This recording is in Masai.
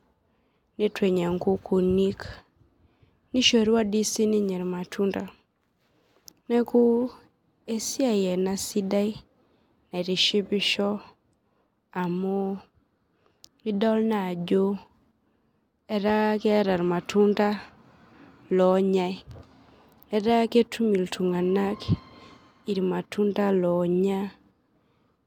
nituenya nkukunik nishorua sinye irmatunda neaku esiai ena sidai naitishipisho amu idol naa ajo ataa keeta irmatunda onyae ata ketum iltunganak irmatunda onya